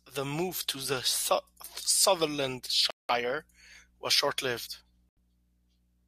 the move to the Sutherland Shire was short-lived.